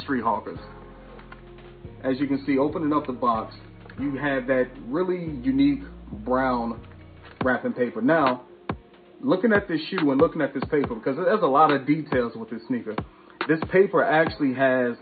Street Hawkers. As you can see, opening up the box, you have that really unique brown wrapping paper. Now, looking at this shoe and looking at this paper, because there's a lot of details with this sneaker, this paper actually has